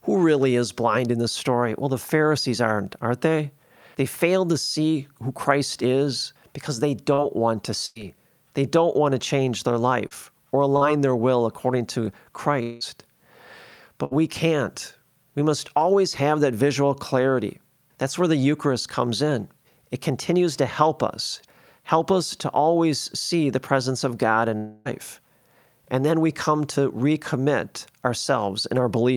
Who really is blind in this story? Well, the Pharisees aren't, aren't they? They fail to see who Christ is because they don't want to see. They don't want to change their life or align their will according to Christ. But we can't. We must always have that visual clarity. That's where the Eucharist comes in. It continues to help us, help us to always see the presence of God in life. And then we come to recommit ourselves in our belief